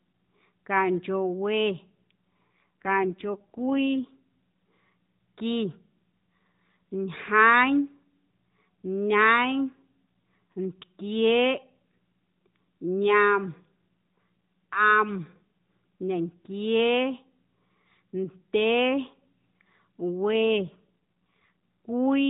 canchowe, canchocwii, qui, ñjeeⁿ, ñeeⁿ, ntquieeꞌ, yom, ꞌom, ñenquiee, ndyee, we, cwii,